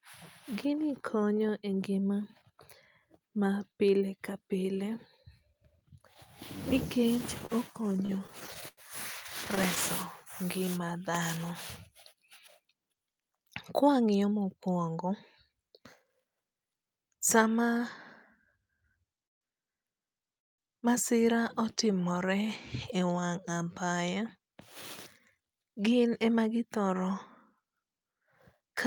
Gini konyo e ngima ma pile ka pile nikech okonyo reso ngima dhano. Ka wang'iyo mokuongo, sama masira otimore ewang' apaya, gin ema githoro